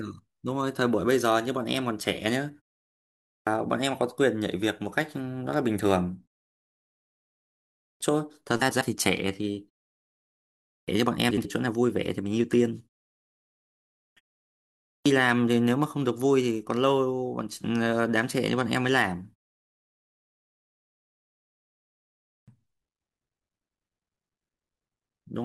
đúng rồi thời buổi bây giờ như bọn em còn trẻ nhá là bọn em có quyền nhảy việc một cách rất là bình thường chỗ thật ra thì trẻ thì trẻ như bọn em thì chỗ nào vui vẻ thì mình ưu tiên đi làm thì nếu mà không được vui thì còn lâu bọn ờ, đám trẻ như bọn em mới làm đúng